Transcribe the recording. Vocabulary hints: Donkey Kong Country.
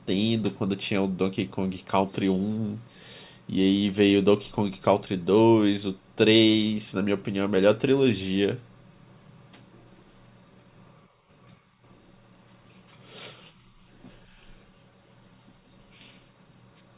Nintendo, quando tinha o Donkey Kong Country 1, E aí veio Donkey Kong Country 2, o 3, na minha opinião, a melhor trilogia.